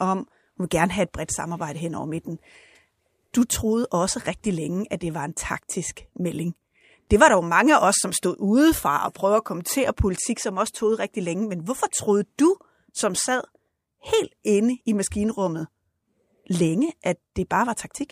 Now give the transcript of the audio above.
om, vil gerne have et bredt samarbejde hen over midten. Du troede også rigtig længe, at det var en taktisk melding. Det var der jo mange af os, som stod udefra og prøvede at kommentere politik, som også troede rigtig længe. Men hvorfor troede du, som sad helt inde i maskinrummet længe, at det bare var taktik?